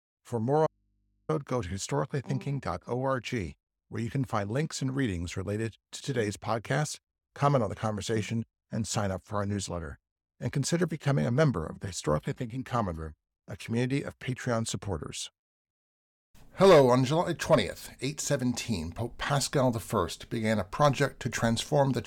For more episode, go to historicallythinking.org, where you can find links and readings related to today's podcast, comment on the conversation, and sign up for our newsletter. And consider becoming a member of the Historically Thinking Common Room, a community of Patreon supporters. Hello, on July 20th, 817, Pope Paschal I began a project to transform the